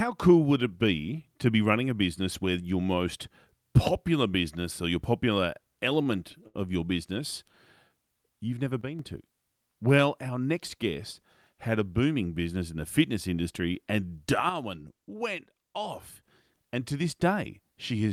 How cool would it be to be running a business where your most popular business or your popular element of your business you've never been to? Well, our next guest had a booming business in the fitness industry, and Darwin went off. And to this day, she